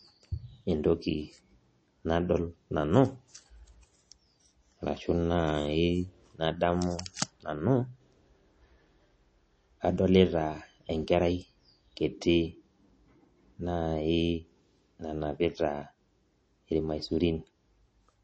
entoki nadol nanu, arashu nai nadamu nanu, adolita enkerai kiti nai nanapita irmaisurin.